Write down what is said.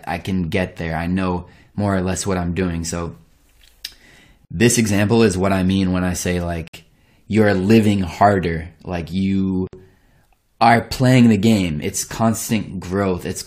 I can get there. I know more or less what I'm doing. So this example is what I mean when I say like you're living harder, like you are playing the game. It's constant growth, it's